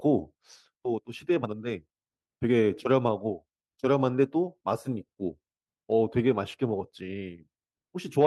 그렇고 또 것도 또 시도해봤는데 되게 저렴하고 저렴한데 또 맛은 있고 어 되게 맛있게 먹었지. 혹시